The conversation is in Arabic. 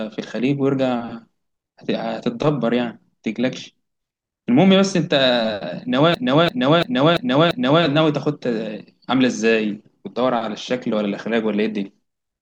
في الخليج وارجع هت- هتتدبر يعني ما تقلقش المهم بس انت ناوي ناوي تاخد عامله ازاي وتدور على الشكل ولا الاخلاق ولا ايه الدنيا